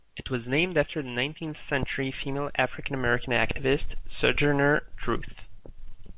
It was named after the nineteenth century female African American activist, Sojourner Truth.